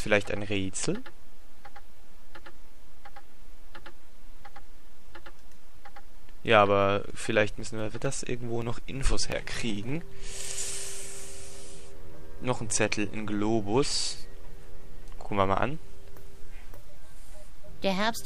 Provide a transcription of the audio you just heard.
vielleicht ein Rätsel? Ja, aber vielleicht müssen wir das irgendwo noch Infos herkriegen. Noch ein Zettel in Globus. Gucken wir mal an. Der Herbstwald